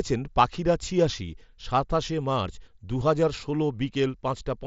লিখেছেন পাখিরা ছিয়াশি, সাতাশে মার্চ, দুহাজার ষোল বিকেল পাঁচটা